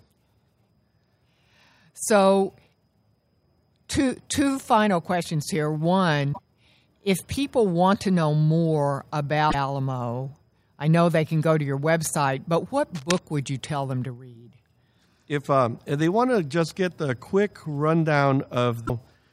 So two two final questions here. One, if people want to know more about Alamo, I know they can go to your website, but what book would you tell them to read? If, um, if they want to just get the quick rundown of